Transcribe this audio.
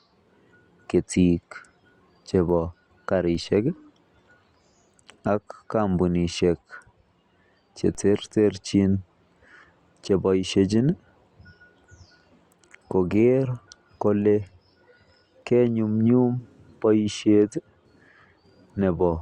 ketik chebo karishek ak kompunishek che terterchin che boisiechin koger kole kenyumnyum boisiet nebo